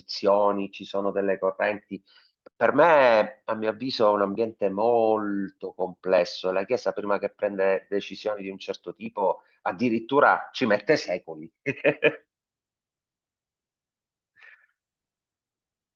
frizioni, ci sono delle correnti per me, a mio avviso, è un ambiente molto complesso. La Chiesa, prima che prende decisioni di un certo tipo, addirittura ci mette secoli.